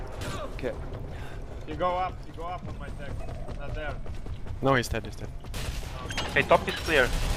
Okay. You go up, you go up on my deck. Not there. No, he's dead, he's dead. Okay, top is clear.